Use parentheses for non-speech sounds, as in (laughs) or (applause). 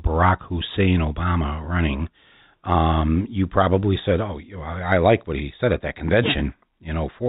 Barack Hussein Obama running, um, you probably said, "Oh, you know, I, I, like what he said at that convention yeah. (laughs) in 04,